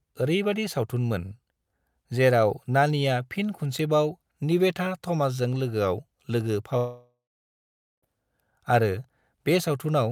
ओरैबादि सावथुनमोन, जेराव नानीआ फिन खुनसेबाव निवेथा थमासजों लोगोआव लोगो फाव आरो बे सावथुनाव